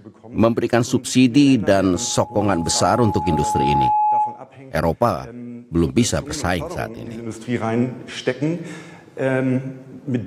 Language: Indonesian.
memberikan subsidi dan sokongan besar untuk industri ini. Eropa belum bisa bersaing saat ini. Ähm,